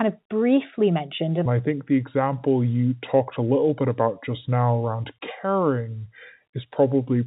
of briefly mentioned, and I think the example you talked a little bit about just now around caring is probably